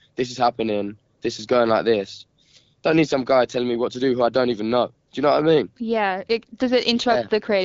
this is happening. This is going like this don't need some guy telling me what to do who I don't even know. Do you know what I mean? Yeah. It, does it interrupt yeah. the creative